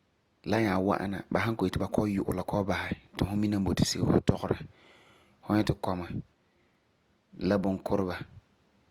So la nari ti ba bo nɛreba yɔ'ɔ